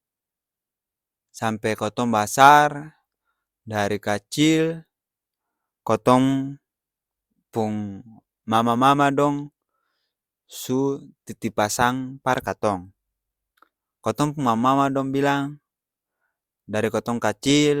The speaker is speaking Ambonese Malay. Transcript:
sampe kotong basar dari kaci kotong pung mama-mama dong su titip pasang par katong, kotong pung mama-mama dong bilang, dari kotong kacil,